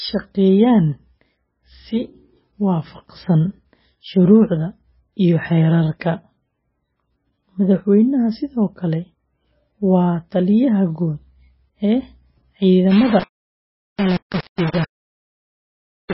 shaqeeyaan si waafaqsan shuruucda iyo xeerarka. Madaxweynaha sidoo kale waa taliyaha guud ee ciidamada qalabka sida,